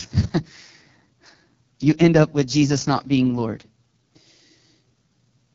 you end up with Jesus not being Lord